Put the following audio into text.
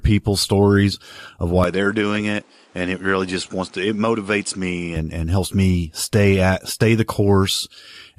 people's stories of why they're doing it. And it really just wants to, it motivates me and, and helps me stay at, stay the course